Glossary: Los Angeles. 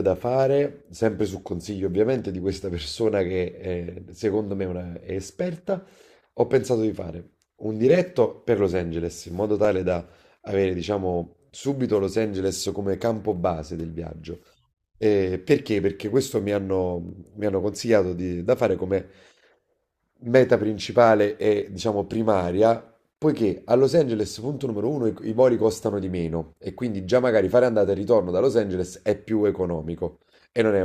da fare, sempre su consiglio ovviamente di questa persona che eh, secondo me è una- è esperta, ho pensato di fare un diretto per Los Angeles, in modo tale da avere, diciamo, subito Los Angeles come campo base del viaggio. Eh, perché? Perché questo mi hanno, mi hanno consigliato di- da fare come meta principale e, diciamo, primaria Poiché a Los Angeles, punto numero uno, i, i voli costano di meno e quindi già magari fare andata e ritorno da Los Angeles è più economico e non è